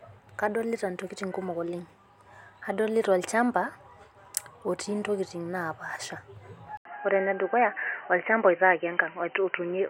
kadolita intokitin kumok oleng'. Adolita olchamba looti intokitin napaasha. Ore enedukuya, olchamba loitaku enkang'. Olchamba lotutunye